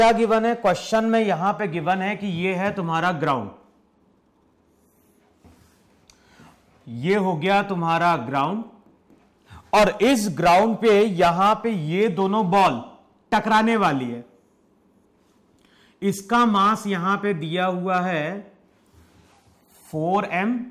क्या गिवन है क्वेश्चन में यहां पे गिवन है कि ये है तुम्हारा ग्राउंड ये हो गया तुम्हारा ग्राउंड और इस ग्राउंड पे यहां पे ये दोनों बॉल टकराने वाली है इसका मास यहां पे दिया हुआ है 4m